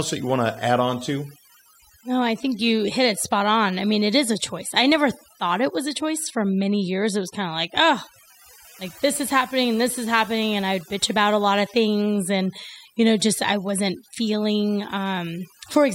else that you want to add on to? No, I think you hit it spot on. I mean, it is a choice. I never thought it was a choice for many years. It was kind of like, oh, like this is happening and this is happening. And I would bitch about a lot of things. And, you know, just I wasn't feeling, um, for